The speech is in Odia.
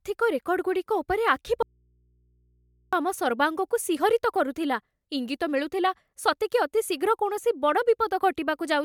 ଆର୍ଥିକ ରେକର୍ଡଗୁଡ଼ିକ ଉପରେ ଆଖି ଆମ ସର୍ବାଙ୍ଗକୁ ଶିହରିତ କରୁଥିଲା, ଇଙ୍ଗିତ ମିଳୁଥିଲା ସତେକି ଅତି ଶୀଘ୍ର କୌଣସି ବଡ଼ ବିପଦ ଘଟିବାକୁ